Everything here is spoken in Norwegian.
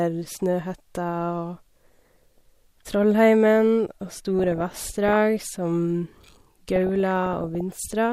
Snøhetta og Trollheimen, og store vassdrag som Gaula og Vinstra.